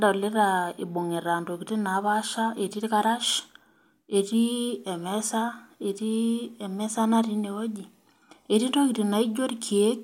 nadolita ibungita ntokitin napasha etii irkarash etii emesa natii inewueji , etii ntokitin naijo irkiek